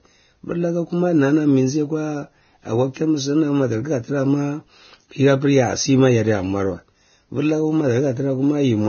virlaka kuma nana miji akwa chemist kuna ma dar khgatira ma kihapir ya si mai yadiya murwa virlaka kuma ma dar khga tirra kuma yi